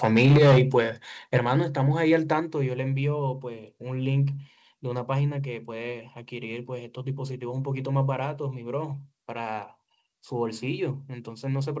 familia y pues, hermano, estamos ahí al tanto. Yo le envío pues un link de una página que puede adquirir pues estos dispositivos un poquito más baratos, mi bro, para su bolsillo. Entonces no se